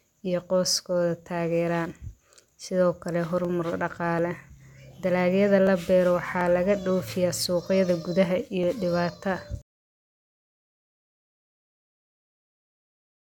iyo qooskodha taageran sidhokale hormar daqalo. Dalag yadha labeero waxa laga doofiya sugyadha gudhaha iyo